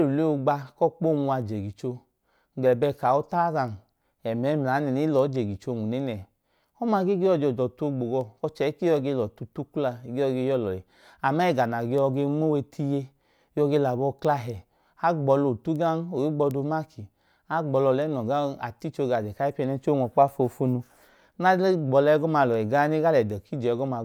lẹ ule oogba ku ọkpa oonwu a je gicho lẹ bẹnka autawuzan ẹmla ẹmla nẹ, nẹ e lọọ je gicho nwune nẹ, ọma i gee yọi je ọtu oogbo gawọ, ọchẹ i gee yọi lẹ ọtu ta uklọ a, ge yọi ya ọọ lọhi. Ama ẹga nẹ a ge ma owe tu iye, yọ ge lẹ abọ kla ahẹ. A gbiyọla otu glan, a gbiyọla ọlẹnọ glan, a ta icho ga ajẹ ku ayipẹnẹnchẹ oonwu ọkpa foofunu. A jen gbiyọla lọhi glan chẹẹ e gaa lẹ dọ ku ije ẹgọma